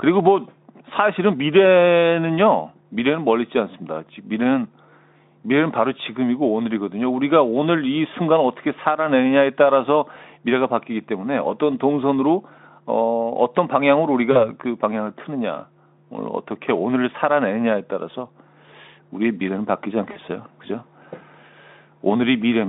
그리고 뭐 사실은 미래는요. 미래는 멀리 있지 않습니다. 지금 미래는 미래는 바로 지금이고 오늘이거든요. 우리가 오늘 이 순간을 어떻게 살아내느냐에 따라서 미래가 바뀌기 때문에 어떤 동선으로 어, 어떤 방향으로 우리가 그 방향을 트느냐, 오늘 뭐 어떻게 오늘을 살아내느냐에 따라서 우리의 미래는 바뀌지 않겠어요. 그죠? 오늘이 미래입니다,